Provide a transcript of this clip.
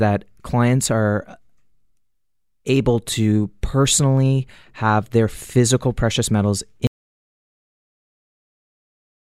that clients are able to personally have their physical precious metals in